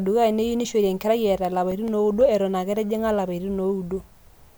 edukuya neyieu neishori enkerai eeta ilapaitin ooudo eton eeketijing'a lapaitin ooudo